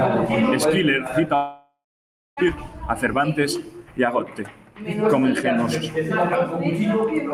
Schiller cita a Shakespeare, a Cervantes y a Goethe, como ingenuos.